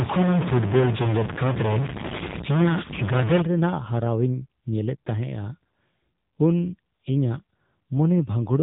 ᱡᱚᱠᱷᱚᱱ ᱤᱧ ᱯᱷᱩᱴᱵᱚᱞ ᱡᱮᱜᱮᱫ ᱠᱟᱯ ᱨᱮ ᱤᱧᱟᱹᱜ ᱜᱟᱫᱮᱞ ᱨᱮᱱᱟᱜ ᱦᱟᱨᱟᱣ ᱤᱧ ᱧᱮᱞᱮᱫ ᱛᱟᱦᱮᱸᱼᱟ ᱩᱱ ᱤᱤᱧᱟᱹᱜ ᱢᱚᱱᱮ ᱵᱷᱟᱺᱜᱩᱲᱚᱜ